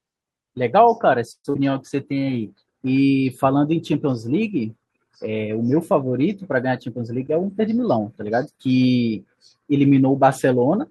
Legal, cara, essa opinião que você tem aí. E falando em Champions League, é, o meu favorito para ganhar a Champions League é o Inter de Milão, tá ligado? Que eliminou o Barcelona,